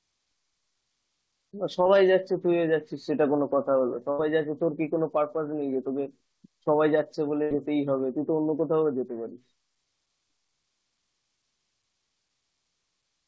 সবাই যাচ্ছে তুইও যাচ্ছিস সেটা কোনো কথা হলো সবাই যাচ্ছে তোর কি কোনো পারপাস নেই যে তোকে সবাই যাচ্ছে বলে যেতেই হবে তুই তো অন্য কোথাও যেতে পারিস